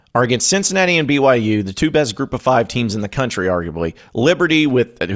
are against Cincinnati and BYU, the two best group of five teams in the country, arguably. Liberty, with